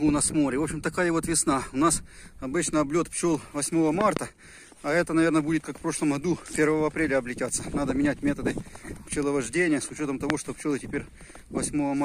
у нас море. В общем, такая вот весна. У нас обычно облет пчел 8 марта. А это, наверное, будет как в прошлом году, 1 апреля облетятся. Надо менять методы пчеловождения с учетом того, что пчелы теперь 8